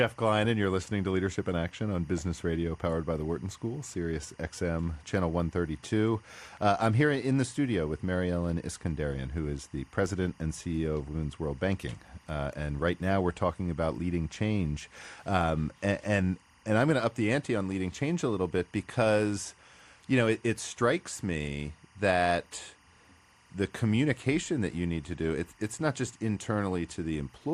Jeff Klein, and you're listening to Leadership in Action on Business Radio, powered by the Wharton School, Sirius XM Channel 132. Uh, I'm here in the studio with Mary Ellen Iskenderian, who is the president and CEO of Women's World Banking, uh, and right now we're talking about leading change, um, and, and and I'm going to up the ante on leading change a little bit because, you know, it, it strikes me that the communication that you need to do it, it's not just internally to the employees